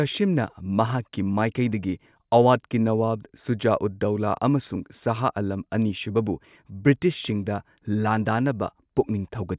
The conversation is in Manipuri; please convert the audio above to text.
ꯀꯥꯁꯤꯝꯅ ꯃꯍꯥꯛꯀꯤ ꯃꯥꯏꯀꯩꯗꯒꯤ ꯑꯋꯥꯙꯀꯤ ꯅꯋꯥꯕ, ꯁꯨꯖꯥ ꯎꯗ ꯗꯧꯂꯥ ꯑꯃꯁꯨꯡ ꯁꯥꯍ ꯑꯥꯂꯝ ꯑꯅꯤꯁꯨꯕꯕꯨ ꯕ꯭ꯔꯤꯇꯤꯁꯁꯤꯡꯗ ꯂꯥꯟꯗꯥꯅꯕ ꯄꯨꯛꯅꯤꯡ